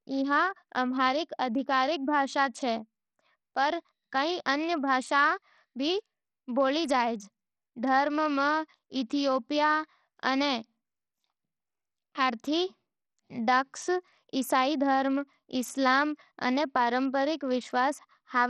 इहाँ अम्हारिक आधिकारिक भाषा, छे पर कई अन्य भाषावां भी बोली जावे। धर्म में ईथियोपियन ऑर्थोडॉक्स ईसाई धर्म, इस्लाम अने पारंपरिक विश्वास हावी